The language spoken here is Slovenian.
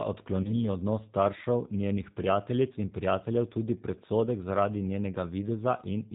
odklonilni odnos staršev njenih prijateljic in prijateljev tudi predsodek zaradi njenega videza in